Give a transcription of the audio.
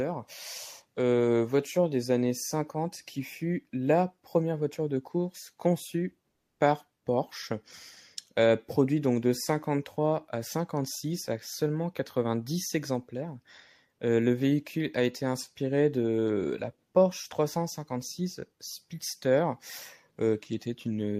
euh, voiture des années 50 qui fut la première voiture de course conçue par Porsche. Euh, produit donc de 53 à 56 à seulement 90 exemplaires. Euh, le véhicule a été inspiré de la Porsche 356 Speedster, euh, qui était une,